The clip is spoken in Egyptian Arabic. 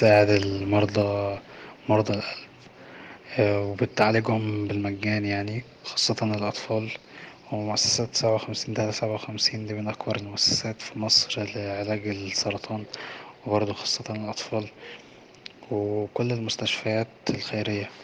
المرضى مرضى القلب وبتعالجهم بالمجان يعني خاصة الأطفال ومؤسسة سبعه وخمسين تلاته سبعة وخمسين دي من أكبر المؤسسات في مصر لعلاج السرطان وبرضو من خاصة الأطفال وكل المستشفيات الخيرية